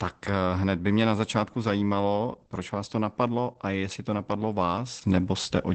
Tak eh, hned by mě na začátku zajímalo, proč vás to napadlo a jestli to napadlo vás, nebo jste od